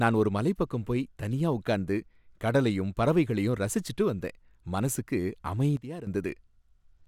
நான் ஒரு மலைப்பக்கம் போய் தனியா உட்கார்ந்து, கடலையும் பறவைகளையும் ரசிச்சுட்டு வந்தேன், மனசுக்கு அமைதியா இருந்தது.